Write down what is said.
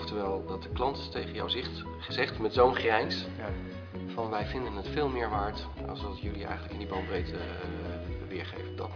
Oftewel dat de klant tegen jouw zicht gezegd met zo'n grijns van wij vinden het veel meer waard als dat jullie eigenlijk in die bandbreedte eh, weergeven. Op dat